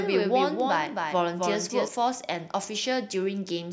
will be worn by volunteers workforce and official during games